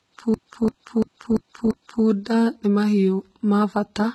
Funda nĩ mahiũ ma bata